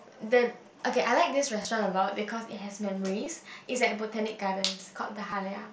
then okay I like this restaurant a lot because it has memories it is a Botanic Garden called the-Halia